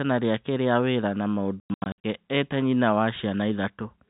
rĩake rĩa wĩra na maũndũ make eta-nyina wa ciana ithatũ.